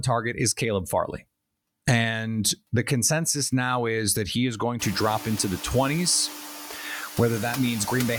target is Caleb Farley. And the consensus now is that he is going to drop into the 20s whether that means Green Bay